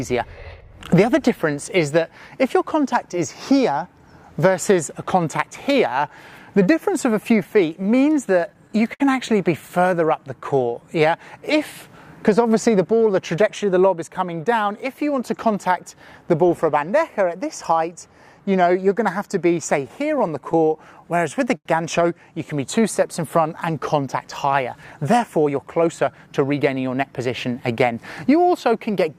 easier. The other difference is that if your contact is here versus a contact here the difference of a few feet means that you can actually be further up the court, yeah? If, because obviously the ball, the trajectory of the lob is coming down, if you want to contact the ball for a bandeja at this height, you know, you're gonna have to be, say, here on the court, whereas with the gancho, you can be two steps in front and contact higher. Therefore, you're closer to regaining your net position again. You also can get